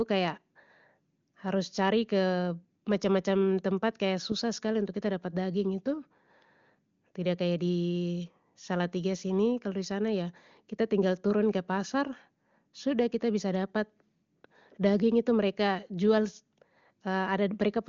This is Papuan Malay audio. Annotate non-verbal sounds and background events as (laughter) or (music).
kaya, harus cari ke, macam macam tempat kaya susah skali untuk kita dapat daging itu, tidak kaya di salatiga sini, kalo disana ya kita tinggal turun ke pasar, sudah kita bisa dapat daging itu mereka jual (hesitation) ada mereka pu